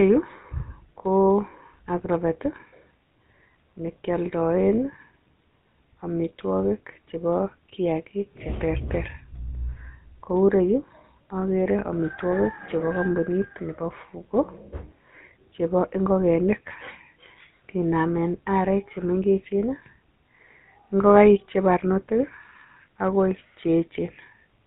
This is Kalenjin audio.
Ireyuu ko agrovet tii nekioldoen nii omitwokik chebo. Kiyakik cheterter ko ou reyuu okere omitwokik chebo kompunit Fugo chebo ingokenik kinamen arek chemengechen nii, ingokaik chebernotil kii akoi cheyechen.